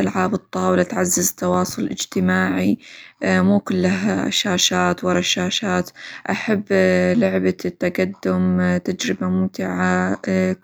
ألعاب الطاولة تعزز التواصل الإجتماعي مو كله شاشات ورا الشاشات ، أحب لعبة التقدم تجربة ممتعة